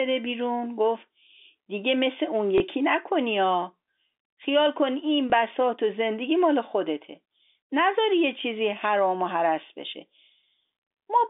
بره بیرون گفت دیگه مثل اون یکی نکنی ها خیال کن این بسات و زندگی مال خودته نذاری یه چیزی حرام و حرس بشه ما